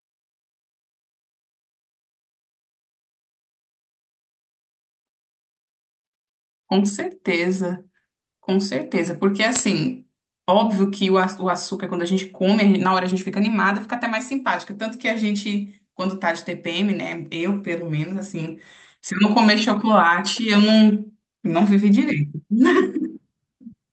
com certeza, com certeza, porque assim, óbvio que o, a- o açúcar, quando a gente come, a gente- na hora a gente fica animada, fica até mais simpática, tanto que a gente, quando tá de TPM, né, eu pelo menos, assim, se eu não comer chocolate, eu não, não vivi direito.